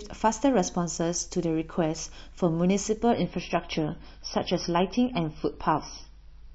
faster responses to their requests for municipal infrastructure such as lighting and footpaths